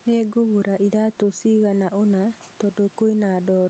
Nĩ ngũgũra iratũ cagana ũna tondũ kwĩna ndoro